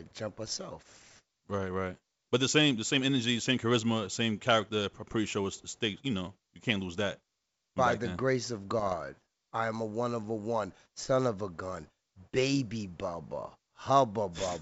jump herself. Right, right. But the same, the same energy, same charisma, same character. I'm pretty sure the stakes. You know, you can't lose that. By the then. grace of God, I am a one of a one, son of a gun, baby Baba, hubba